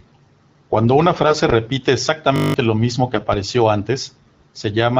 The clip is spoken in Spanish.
Cuando una frase repite exactamente lo mismo que apareció antes, se llama